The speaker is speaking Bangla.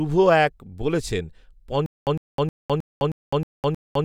শুভ এক বলেছেন, পঞ্চম